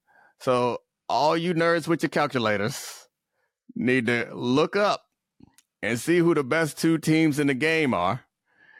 So all you nerds with your calculators need to look up and see who the best two teams in the game are.